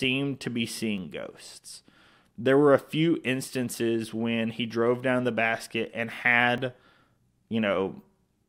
seemed to be seeing ghosts. There were a few instances when he drove down the basket and had, you know,